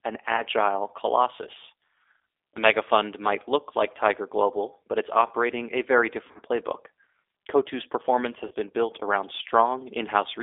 an agile colossus. The megafund might look like Tiger Global, but it's operating a very different playbook. Coatue's performance has been built around strong in house